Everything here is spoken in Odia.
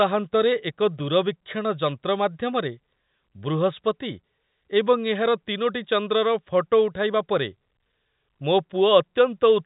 ସପ୍ତାହାନ୍ତରେ ଏକ ଦୂରବୀକ୍ଷଣ ଯନ୍ତ୍ର ମାଧ୍ୟମରେ ବୃହସ୍ପତି ଏବଂ ଏହାର ତିନୋଟି ଚନ୍ଦ୍ରର ଫଟୋ ଉଠାଇବା ପରେ ମୋ ପୁଅ ଅତ୍ୟନ୍ତ